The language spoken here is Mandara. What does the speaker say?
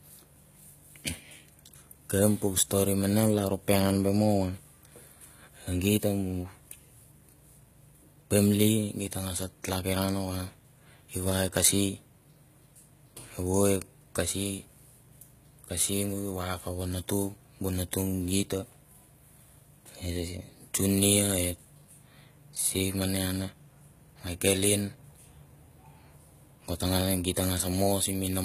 Ok puk stori mane. u lalro pengan be mo va e geit a bu pamli geit ta ngas tlakiran va i va e kasi. evoi e kasi kasiung va ko natu bu natu git a. e junior. e se mane an. e michealyne. o ta nga ve git ta ngas mo simi